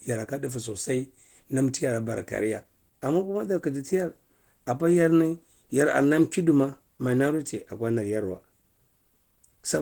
yanka difu sosai nam tiyara loara kayar yar, amma dar khiti tiyar apa yar ni yarn am khidi ma mainority akwa nir yarwa